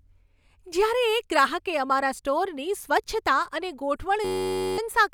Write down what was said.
જ્યારે એક ગ્રાહકે અમારા સ્ટોરની સ્વચ્છતા અને ગોઠવણની પ્રશંસા